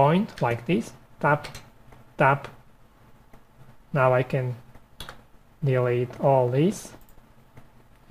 point like this tab tab now I can delete all this